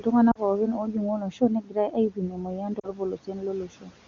iltungana pookin oojingu olosho neigirai aipim emoyian toolpolosien lolosho.